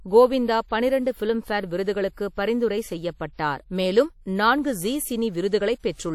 கோவிந்தா பன்னிரெண்டு ஃபிலிம்பேர் விருதுகளுக்கு பரிந்துரை செய்யப்பட்ட்டார், மேலும் நான்கு ஜீ சினி விருதுகளைப் பெற்றுள்ளார்.